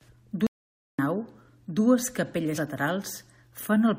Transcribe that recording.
D'una nau, dues capelles laterals fan el